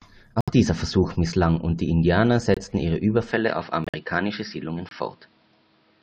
Auch dieser Versuch misslang und die Indianer setzten ihre Überfälle auf amerikanische Siedlungen fort.